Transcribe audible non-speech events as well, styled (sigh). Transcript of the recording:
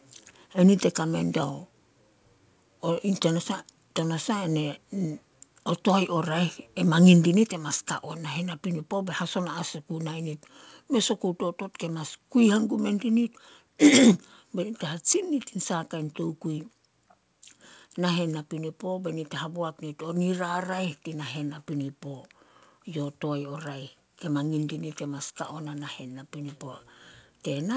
Enit e kame dao (unintelligible) tanasah- tanasah (unintelligible) o toae o raeh e mangin dinit e mas ka on nahen napinipo ba hasona as (unintelligible) nai nit mes oku o totot ke mas kui hangum men dinit, (noise) be nit hatsin nit saha kain tokui, nahen napinipo be nit haboak nit o niraraeh tin nahen napinipo. Yo toae o raeh ke mangin dinit ke mas ka ona nahen napinipo. Tena,